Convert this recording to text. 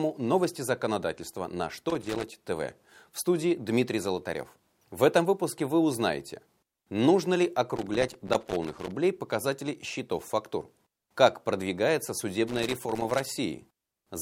«Новости законодательства. На что делать ТВ» в студии Дмитрий Золотарев. В этом выпуске вы узнаете, нужно ли округлять до полных рублей показатели счетов фактур, как продвигается судебная реформа в России,